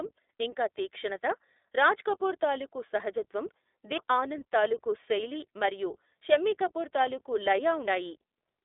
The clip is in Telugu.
ఇంకా తీక్షణత, రాజ్ కపూర్ తాలూకు సహజత్వం, దేవ్ ఆనంద్ తాలూకు శైలి మరియు షమ్మి కపూర్ తాలూకు లయ ఉంటాయి.